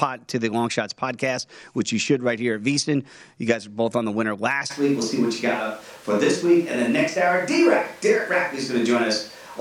pot to the Long Shots podcast, which you should right here at VSiN, you guys are both on the winner last week. We'll see what you got up for this week and the next hour. D Rack, Derek Rackley is going to join us.